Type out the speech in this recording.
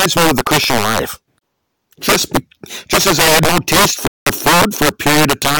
me of the Christian life. Just, be, just as I had no taste for food for a period of time,